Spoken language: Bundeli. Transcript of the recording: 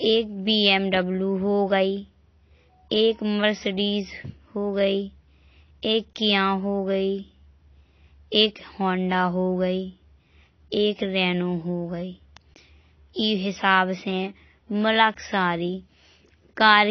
एक बी एम डबलू हो गई। एक मर्सिडीज हो गई एक किआ हो गई एक होंडा हो गई एक रेनो हो गई। ई हिसाब से मुलकसरी कार